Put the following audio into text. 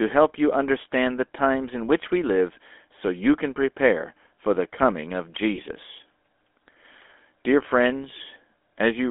help you understand the times in which we live so you can prepare for the coming of Jesus. Dear friends, as you